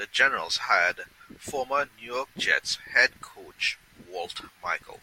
Generals hired former New York Jets head coach Walt Michaels.